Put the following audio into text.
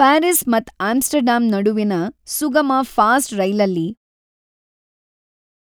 Paris ಮತ್ Amsterdam ನಡುವಿನ್ ಸುಗಮ, ಫಾಸ್ಟ್ ರೈಲ್ಲಲ್ಲಿ ಹೋದ್ ಮೇಲೆ ನಂಗ್ ಏನೋ